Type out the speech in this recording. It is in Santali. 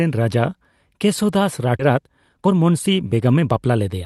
ᱨᱮᱱ ᱨᱟᱡᱟ ᱠᱮᱥᱳ ᱫᱟᱥ ᱨᱟᱴᱷᱳᱨ ᱦᱚᱯᱚᱱᱮᱨᱟᱛ ᱠᱚᱨᱢᱚᱱᱥᱤ ᱵᱮᱜᱚᱢᱮ ᱵᱟᱯᱞᱟ ᱞᱮᱫᱮᱭᱟ